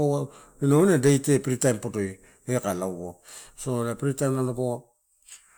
paua inau ena date ehai freetime podoi eh ka laua. Ela freetime nala dapaua,